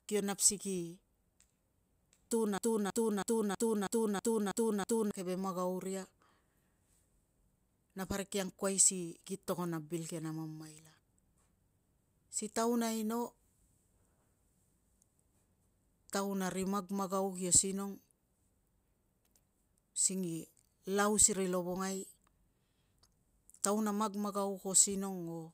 kio nap si ki tun keve magauria na parik ki angkuai si ki togon a bil ke na mamaila. Si taun aino, taun a ri magmagau kio sinong si lau siri lovongai, taun a magmagau ko sinong o